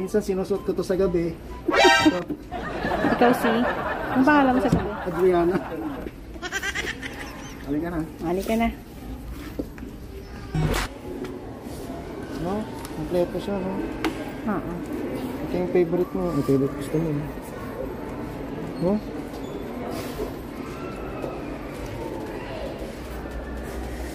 minsan sinusot ko to sa gabi. Ito. Ikaw si? Ang pangalan mo sa gabi? Adriana. Halika na. Halika na. kompleto siya, no? Oo. Uh Ito yung favorite mo. Ito yung gusto mo. No?